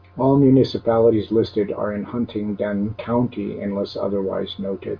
All municipalities listed are in Huntingdon County unless otherwise noted.